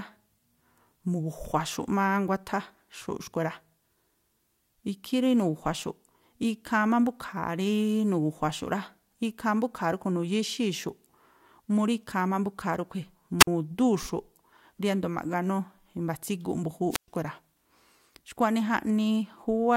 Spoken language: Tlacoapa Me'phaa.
rá, mu̱gu̱jua̱xu̱ꞌ má nguátháxu̱ꞌ xkui̱ rá. Ikhí rí nu̱gu̱jua̱xu̱ꞌ. Ikhaa má mbúkha̱a̱ rí nu̱gu̱jua̱xu̱ꞌ rá, ikhaa mbúkha̱a̱ ríꞌkhui̱ nu̱yáxíi̱xu̱ꞌ mu rí ikhaa má mbúkha̱a̱ rúꞌkhui̱ mu̱dúu̱xu̱ꞌ riándo̱ ma̱ganú i̱mba̱ tsúguꞌ mbu̱júúꞌ xkui̱ rá. Xkua̱ꞌnii jaꞌnii